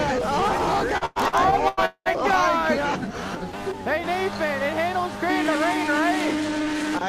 oh my oh, oh, god! hey Nathan, it handles great in the rain, right?